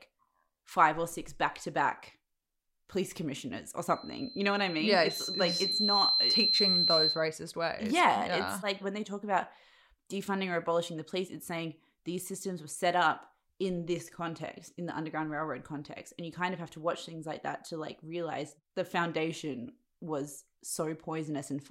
five or six back to back police commissioners or something. You know what I mean? Yeah, it's, it's like it's not teaching those racist ways. Yeah, yeah, it's like when they talk about defunding or abolishing the police, it's saying these systems were set up in this context, in the Underground Railroad context, and you kind of have to watch things like that to like realize the foundation was so poisonous and